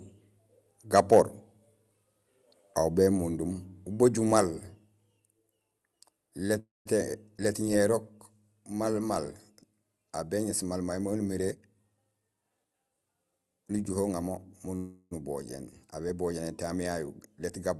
gapoor, aw bémundum ubajul maal lét érok maal maal, aw béŋéés may maal maan umiré nujuhé uŋa mo miin ubojéén. A w bébojéén étaaam yayu, lét